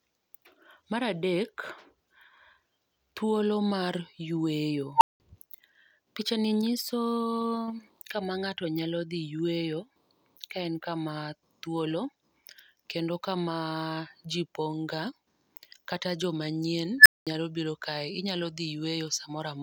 Mar adek, thuolo mar yueoyo picha ni ng'iso kama ng'ato nyalo dhi yueyo ka en ka ma thuolo kendo ka ma ji pong ga kata jo ma nyien nyalo biro kae inyalo dhi yueyo sa moro